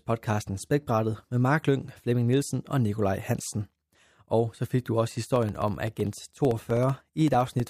videnskabspodcasten Spækbrættet med Mark Lyng, Flemming Nielsen og Nikolaj Hansen. Og så fik du også historien om Agent 42 i et afsnit